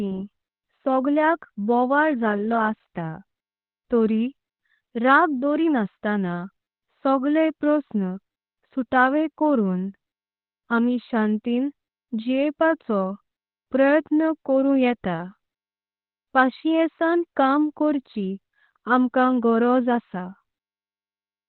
सगळेआक बुवळ झालो असता। तोरी राग दोरीनास्तानां सगळे प्रश्न सुटावें। करून आमी शांतीं जीवपाचो प्रयत्न करू येता। पाषीेसांन काम करचें आमकां गोरज आसा।